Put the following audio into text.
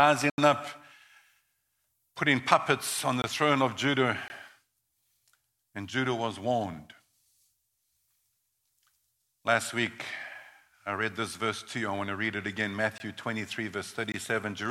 rising up, putting puppets on the throne of Judah, and Judah was warned. Last week, I read this verse to you. I want to read it again Matthew 23, verse 37.